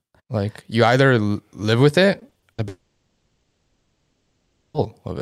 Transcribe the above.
Like you either live with it the hole of